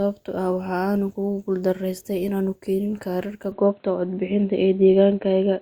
sababtoo ah waxa aanu kuguul daraystay inanu keenin kaadhadhka goobta codbixinta ee deegaankayaga.